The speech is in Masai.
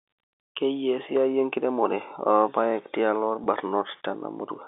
keyiaa esiaai enkiremore oorpaek tialo irbanot tena murrua